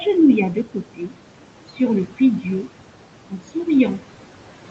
s'agenouilla de côté, sur le prie-dieu, en souriant.